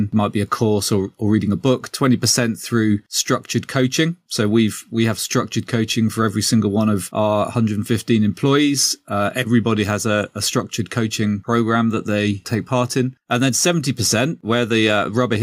might be a course or, or reading a book 20% through structured coaching so we've we have structured coaching for every single one of our 115 employees uh, everybody has a, a, structured coaching program that they take part in and then 70% where the uh, rubber